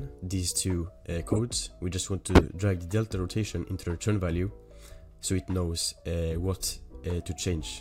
these two uh, codes we just want to drag the delta rotation into the return value so it knows uh, what uh, to change